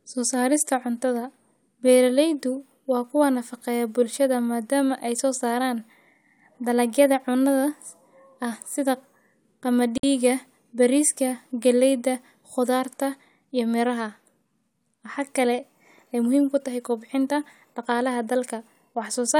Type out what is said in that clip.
Suusaadista cuntada. Beereleydu waa kuwa nafaqo bulshada maadaama ay soo saaraan dalkeeda cunnada ah sida kamadihiga, bariiska, geleyda, khudaarta iyo maraha. Xagga kale, ay muhiim ku tahay kobcinta dhaqaalaha dalka. Wax soo